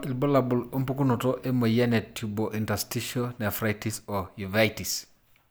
ilbulabul opukunoto emoyian e Tubulointerstitial nephritis o uveitis?